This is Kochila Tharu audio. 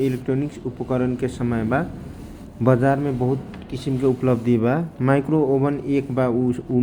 इलेक्ट्रोनिक्स उपकरण के समय बा बजार मे बहुत किसिम के उपलब्धी बा माइक्रो ओभन एकवा उसब उपकरण